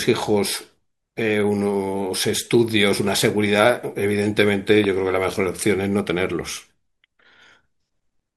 hijos eh, unos estudios, una seguridad, evidentemente yo creo que la mejor opción es no tenerlos.